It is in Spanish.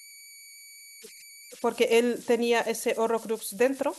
porque él tenía ese Horrocrux dentro.